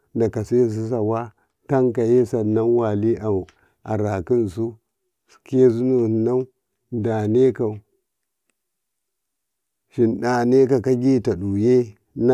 na kase sawa taka'a sanano wala rakibe sedaka ajino nakasesu sawa taka'a sawa rakisu kezuneo danaku hiɗaneku kajitaye